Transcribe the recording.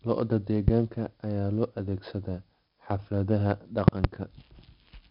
Lo'da deegaanka ayaa loo adeegsadaa xafladaha dhaqanka.